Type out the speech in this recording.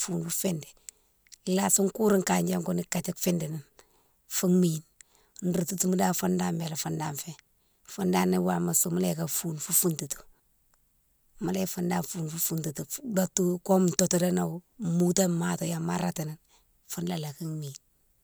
foune a fidi lasi kouri younne kandjé koune kadjé fidini foune mine, routoutouma dane foune dane bélé foune dane fé, foune dane ni wama sowou mola yike a foune fou foutoutou. Mola yike foune dane foune fou foutoutou dotou comme toutoudone nowo, moutome mati yama ratani founé ala ka mine.